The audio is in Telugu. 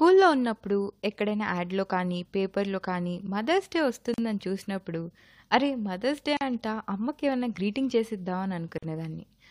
స్కూల్లో ఉన్నప్పుడు ఎక్కడైనా యాడ్లో కానీ పేపర్లో కానీ మదర్స్ డే వస్తుందని చూసినప్పుడు అరే మదర్స్ డే అంట అమ్మకి ఏమైనా గ్రీటింగ్ చేసిద్దామని అనుకునేదాన్ని